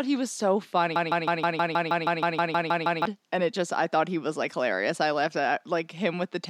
he was so funny. and it just I thought he was like hilarious. I laughed at like him with the